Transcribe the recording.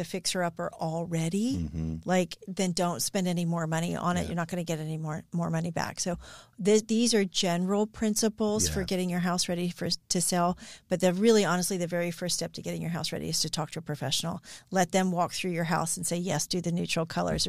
a fixer upper already mm-hmm. like then don't spend any more money on it you're not going to get any more more money back so th- these are general principles yeah. for getting your house ready for to sell but the really honestly the very first step to getting your house ready is to talk to a professional let them walk through your house and say yes do the neutral colors or